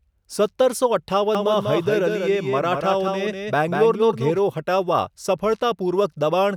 સત્તરસો અઠ્ઠાવનમાં હૈદર અલીએ મરાઠાઓને બેંગ્લોરનો ઘેરો હટાવવા સફળતાપૂર્વક દબાણ